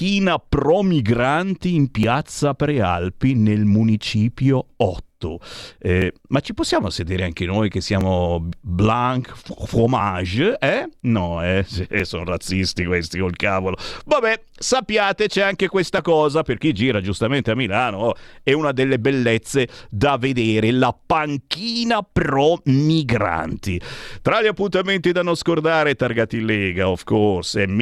pro migranti in piazza Prealpi nel municipio 8 fatto. Eh, ma ci possiamo sedere anche noi che siamo blanc fromage? Eh? No, eh, sono razzisti questi col cavolo. Vabbè, sappiate c'è anche questa cosa per chi gira giustamente a Milano. Oh, è una delle bellezze da vedere, la panchina pro migranti. Tra gli appuntamenti da non scordare, targati Lega, of course, è